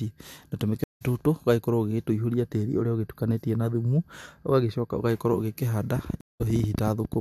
tũmĩkebe tũtũ ũgakorwo ũgĩtũiyũria tĩri ũrĩa ũgĩtukanĩtie na thumu ũgagĩcoka ũgagĩkorwo ũgĩkĩhanda hihi ta thũkũma